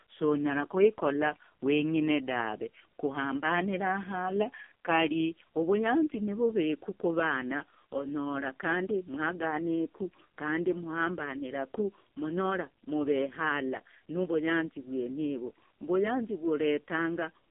sunyara kwekora wengine dave kuhambanira hala kari vuyanza nivoveku kuvana onyora kandi mwaganiku kandi mhambariiraku mnyoramuvehala nuvuyanzi vwenivu vuyanzi voretanga